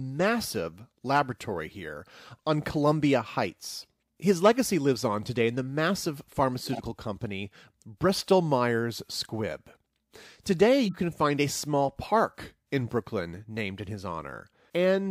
massive laboratory here on Columbia Heights. His legacy lives on today in the massive pharmaceutical company Bristol Myers Squibb. Today, you can find a small park in Brooklyn named in his honor, and